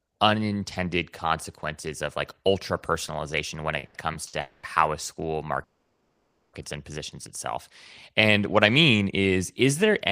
unintended consequences of like ultra personalization when it comes to how a school markets and positions itself. And what I mean is is there